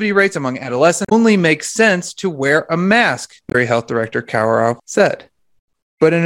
rates among adolescents, only makes sense to wear a mask, Missouri Health Director Kauerauf said. But in